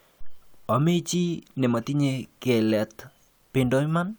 Ame chi nematinye kelat bendo iman.